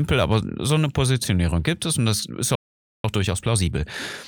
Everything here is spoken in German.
aber so eine Positionierung gibt es und das ist auch durchaus plausibel.